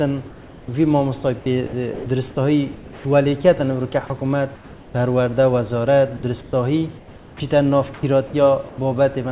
وی ما مستوي بدرستهي بشواليكاتن بركة حکومت پرورده وزارت درستاهی چیتن ناف کیراتیا بابت